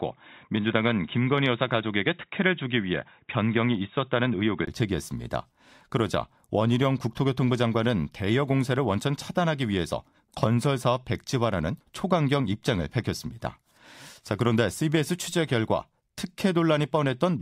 민주당은 김건희 여사 가족에게 특혜를 주기 위해 변경이 있었다는 의혹을 제기했습니다. 그러자 원희룡 국토교통부 장관은 대여 공세를 원천 차단하기 위해서 건설사업 백지화라는 초강경 입장을 밝혔습니다. 자, 그런데 CBS 취재 결과 특혜 논란이 뻔했던